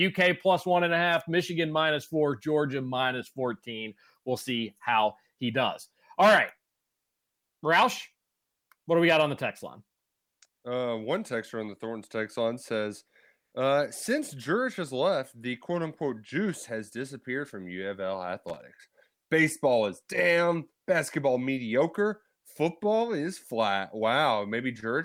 UK plus one and a half, Michigan minus four, Georgia minus 14. We'll see how he does. All right. Roush, what do we got on the text line? Uh, one texter on the Thornton's text line says, uh, since Jurich has left, the quote unquote juice has disappeared from UFL athletics. Baseball is down, basketball mediocre, football is flat. Wow, maybe Jurich